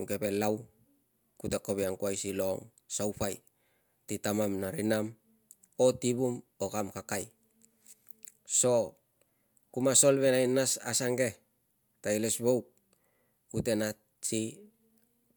keve lau kute kovek i angkuai si longong saupai ti tamam na ri nam o tivum o kam kakai. So ku mas ol velai nas asange ta ilesvauk kute nat si